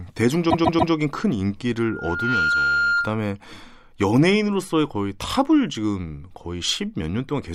대중적인 큰 인기를 얻으면서 그다음에 연예인으로서의 거의 탑을 지금 거의 십 몇 년 동안 계속